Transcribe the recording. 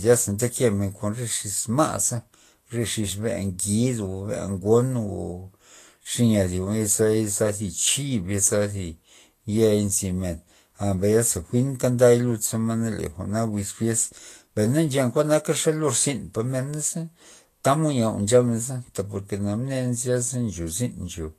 zyaza nkemen kon re xis ma'za re xis bea ngid o bea' ngon nu xenya taya zi chib yoza thi yai zi men a maya aza jwinka nda nd elud za jwa'na wiz fiest per na nchen kauana lud zynpa menaza tamod nya jwa'n nchamen za por ke na mnen zya ze ncho zyn ncho